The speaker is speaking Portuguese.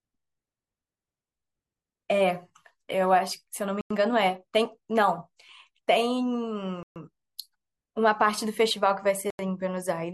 É, eu acho que, se eu não me engano, é. Tem, não, tem. Uma parte do festival que vai ser em Buenos Aires